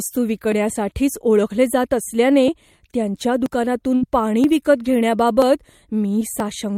वस्तू विकण्यासाठीच ओळखले जात असल्याने त्यांच्या दुकानातून पाणी विकत घेण्याबाबत मी साशंक